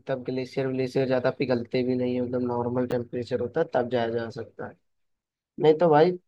तब ग्लेशियर व्लेशियर ज्यादा पिघलते भी नहीं है मतलब नॉर्मल टेम्परेचर होता है तब जाया जा सकता है नहीं तो भाई